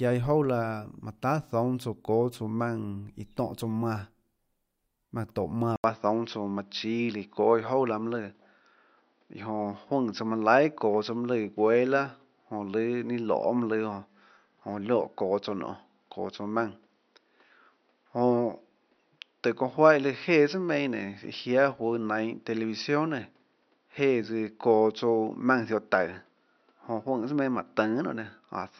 Iâ jouà laã manã tahà zoúnâ tsouã çóâ tsouã çóâ tsouã maùnã iã tóhå tsouã manã maùnã tóhå manã panhâ zoúnâ tsouã manã chíâ iã líã çóâ iâ jouà laã mønâ lùã iã jonã juønè tsøå manã laihà çoå tsøã mønâ lùã guéâ laàjonã lùâ ninâ loê mønâ jonã lioè çoå tsouã nionê çoå tsouã maùnã jonã tùhå çounã juáhã iã lùã jéã tsùà meinhâ nénå iã jiáâ juøå nainhå televisión nénå jéã tsøã çoå tsouã maùnã ziohå taùå jonã juønè tsùà meinhâ manã tønå guiohà nionê nénã áhå zoúnâ tsùà meinhâ çóâ maùnã ziohå